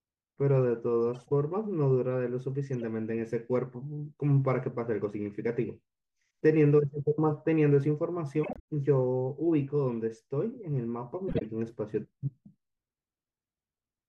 Pero de todas formas, no duraré lo suficientemente en ese cuerpo como para que pase algo significativo. Teniendo esa, informa- teniendo esa información, yo ubico dónde estoy en el mapa, me ubico en espacio.